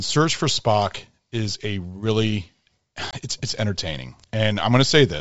Search for Spock is a really it's it's entertaining. And I'm going to say this.